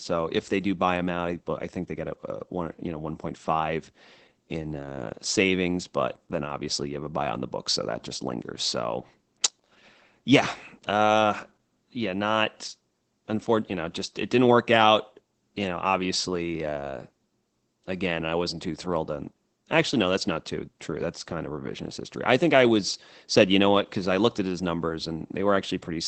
So if they do buy him out, I think they get a, a one you know one point five in uh, savings, but then obviously you have a buy on the book, so that just lingers. So yeah, uh, yeah, not unfortunate. You know, just it didn't work out. You know, obviously. Uh, again, I wasn't too thrilled on, actually no that's not too true that's kind of revisionist history i think i was said you know what because i looked at his numbers and they were actually pretty